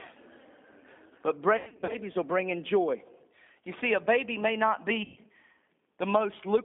but babies will bring in joy. You see, a baby may not be the most